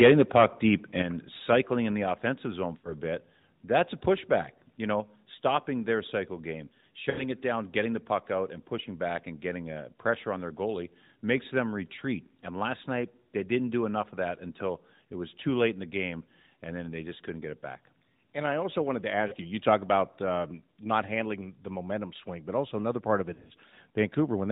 getting the puck deep and cycling in the offensive zone a bit, that's a pushback. You know, stopping their cycle game, shutting it down, getting the puck out, and pushing back and getting a pressure on their goalie makes them retreat. And last night, they didn't do enough of that until it was too late in the game, and then they just couldn't get it back. And I also wanted to ask you you talk about um, not handling the momentum swing, but also another part of it is Vancouver, when